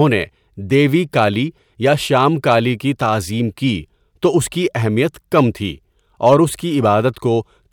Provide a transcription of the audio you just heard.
نے دیوی کالی یا شیامکالی کی تعظیم کی تو اس کی اہمیت کم تھی اور اس کی عبادت کو